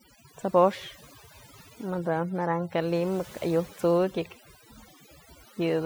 t'sbox, mëdë naranja lima, ayujkë tsu'ukyëk yëdun.